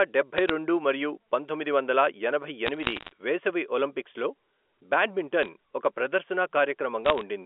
డబ్బై రెండు మరియు పంతొమ్మిది వందల ఎనభై ఎనిమిది వేసవి ఒలింపిక్స్లో బ్యాడ్మింటన్ ఒక ప్రదర్శనా కార్యక్రమంగా ఉండింది.